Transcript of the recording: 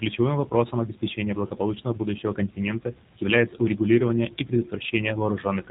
ключевым вопросом обеспечения благополучного будущего континента является урегулирование и предотвращение вооруженных